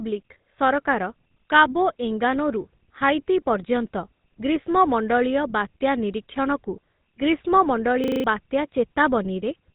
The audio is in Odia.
ରିପବ୍ଲିକ୍‌ ସରକାର କାବୋ ଏଙ୍ଗାନୋରୁ ହାଇତି ପର୍ଯ୍ୟନ୍ତ ଗ୍ରୀଷ୍ମମଣ୍ଡଳୀୟ ବାତ୍ୟା ନିରୀକ୍ଷଣକୁ ଗ୍ରୀଷ୍ମମଣ୍ଡଳୀୟ ବାତ୍ୟା ଚେତାବନୀରେ